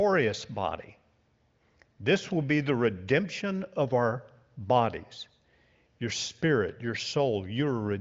glorious body. This will be the redemption of our bodies. Your spirit, your soul, you're